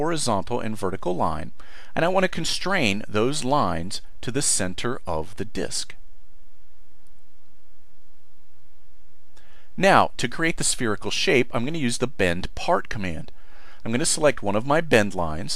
horizontal and vertical line and I want to constrain those lines to the center of the disk. Now to create the spherical shape I'm going to use the bend part command. I'm going to select one of my bend lines.